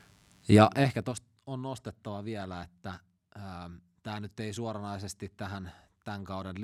Ja ehkä tuosta on nostettava vielä, että ähm, tämä nyt ei suoranaisesti tähän tämän kauden